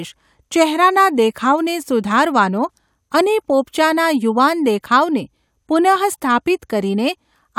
ચહેરાના દેખાવને સુધારવાનો અને પોપચાના યુવાન દેખાવને પુનઃસ્થાપિત કરીને